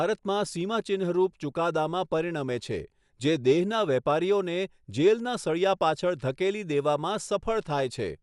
ભારતમાં સીમાચિહ્નરૂપ ચુકાદામાં પરિણમે છે, જે દેહના વેપારીઓને જેલના સળિયા પાછળ ધકેલી દેવામાં સફળ થાય છે.